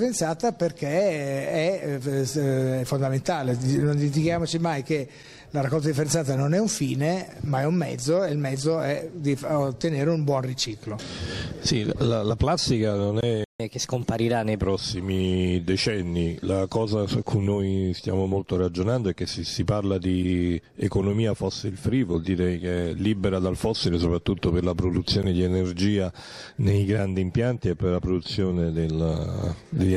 differenziata perché è, è, eh, è fondamentale, non dimentichiamoci mai che la raccolta differenziata non è un fine ma è un mezzo e il mezzo è di ottenere un buon riciclo. Sì, la, la, plastica non è che scomparirà nei prossimi decenni, la cosa su cui noi stiamo molto ragionando è che se si parla di economia fossil free vuol dire che è libera dal fossile soprattutto per la produzione di energia nei grandi impianti e per la produzione di